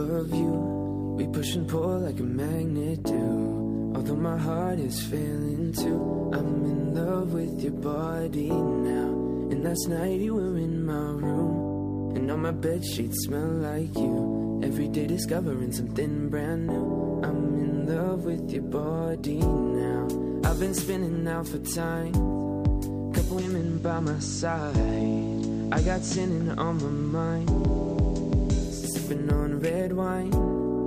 of you We push and pull like a magnet do Although my heart is failing too I'm in love with your body now And last night you were in my room And all my bed sheets smell like you Every day discovering something brand new I'm in love with your body now I've been spinning out for time Couple women by my side I got sinning on my mind sipping on red wine